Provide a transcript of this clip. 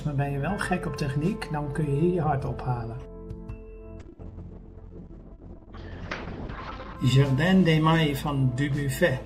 maar ben je wel gek op techniek, dan kun je hier je hart ophalen. Jardin des Mailles van Dubuffet